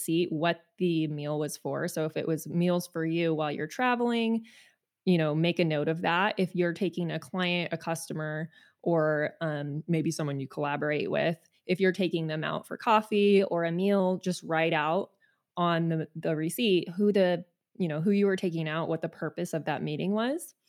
receipt what the meal was for so if it was meals for you while you're traveling you know make a note of that if you're taking a client a customer or um, maybe someone you collaborate with if you're taking them out for coffee or a meal just write out on the, the receipt who the you know who you were taking out what the purpose of that meeting was